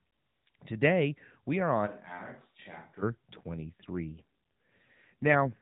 Today, we are on Acts chapter 23. Now,